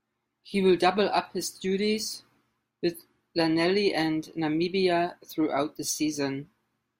He will double up his duties with Llanelli and Namibia through out the season.